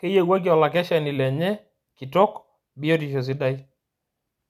Keyiewuaki okakeshani lenye kitok biotisho sidai